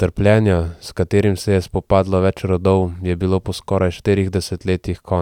Trpljenja, s katerim se je spopadlo več rodov, je bilo po skoraj štirih desetletjih